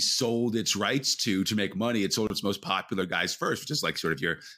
sold its rights to to make money, it sold its most popular guys first, which is like sort of your